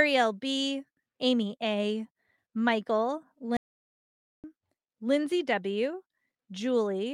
Ariel B, Amy A, Michael, Lindsay W., Julie,